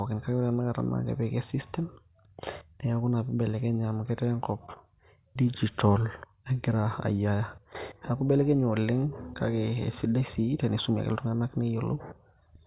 pookin. Kake ore tanakata naa kepiki e system, neeku ina pibelekenye amu etaa enkop digital egira ayiaya. Neeku ibelekenye oleng',kake esidai si tenisumi ake iltung'anak neyiolou,